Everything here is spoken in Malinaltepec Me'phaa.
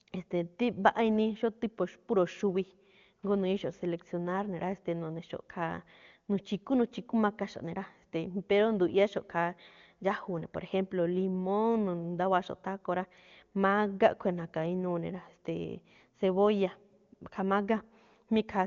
Este̱e̱, ti- mbaꞌa inii xóo tipo puro xuwi, jngóo nu̱ñi̱íxo̱ꞌ selecionar ne̱ rá. E̱ste̱e̱, no̱ne̱xo̱ꞌ khaa, nu̱chi̱kú, nu̱chi̱kú makaxo̱ꞌ ne̱ rá. Ste̱e̱, pero ndu̱ꞌyáxo̱ꞌ khaa dxájuu ne̱, por ejemplo, limón nu̱ndáwa̱áxo̱ꞌ taco rá. Mágá khue̱ na̱ka̱ inuu ne̱ rá. Ste̱e̱ cebolla, kha mágá, mí ikhaa